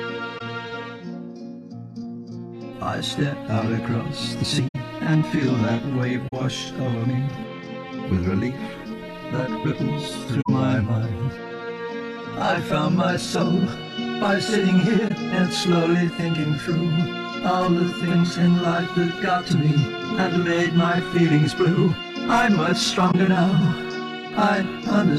I step out across the sea and feel that wave wash over me with relief that ripples through my mind. I found my soul by sitting here and slowly thinking through all the things in life that got to me and made my feelings blue. I'm much stronger now. I